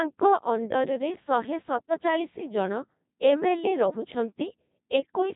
ତାଙ୍କ ଅଣ୍ଡର୍‌ରେ ଶହେ ସତଚାଳିଶି ଜଣ ଏମ୍ଏଲ୍ଏ ରହୁଛନ୍ତି ଏକୋଇଶ